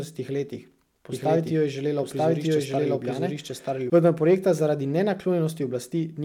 osemdesetih letih, postaviti jo je želela v prizorišče stare Ljubljane, vendar projekta zaradi nenaklonjenosti oblasti